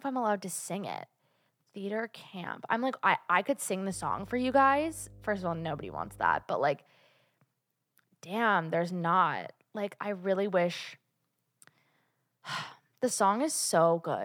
if I'm allowed to sing it. Theater camp. I'm like, I, I could sing the song for you guys. First of all, nobody wants that. But like, damn, there's not. Like, I really wish the song is so good,